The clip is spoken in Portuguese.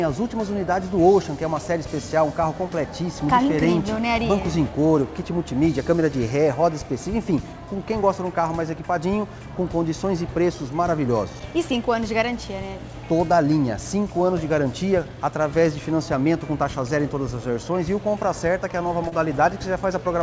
as últimas unidades do Ocean, que é uma série especial, um carro completíssimo, carro diferente. Incrível, né, Ari? Bancos em couro, kit multimídia, câmera de ré, roda específica, enfim, com quem gosta de um carro mais equipadinho, com condições e preços maravilhosos. E cinco anos de garantia, né? Toda a linha, cinco anos de garantia através de financiamento com taxa zero em todas as versões e o Compra Certa, que é a nova modalidade que já faz a